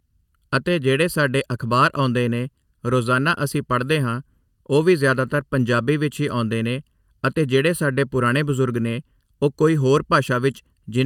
ਅਤੇ ਜਿਹੜੇ ਸਾਡੇ ਅਖਬਾਰ ਆਉਂਦੇ ਨੇ ਰੋਜ਼ਾਨਾ ਅਸੀਂ ਪੜ੍ਹਦੇ ਹਾਂ ਉਹ ਵੀ ਜ਼ਿਆਦਾਤਰ ਪੰਜਾਬੀ ਵਿੱਚ ਹੀ ਆਉਂਦੇ ਨੇ ਅਤੇ ਜਿਹੜੇ ਸਾਡੇ ਪੁਰਾਣੇ ਬਜ਼ੁਰਗ ਨੇ, ਉਹ ਕੋਈ ਹੋਰ ਭਾਸ਼ਾ ਵਿੱਚ ਜਿਨ੍ਹਾਂ